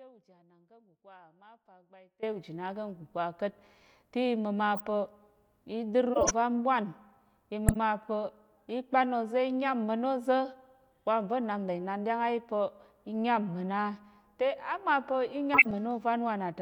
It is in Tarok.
te te ujina ká̱ nkukwa ka̱t. Te iməma pa̱ i ɗər ovan ɓwan, iməma pa̱ i kpan oza̱ i nyám mma̱n ôza̱ wa nva̱ nnap nlà inan dyáng á yi pa̱ i nyám mma̱n á, te á ma pa̱ i nyám mma̱n ôvan wanata